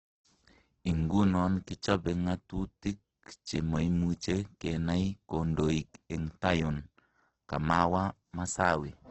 Ingunon kichope ngo' tutik chemoimuche kenai kondoik eng tayon, kamawa Massawe.